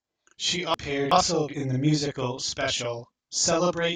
She also appeared in the musical special Celebrate